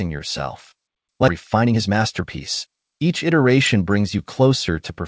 yourself. Like refining his masterpiece, each iteration brings you closer to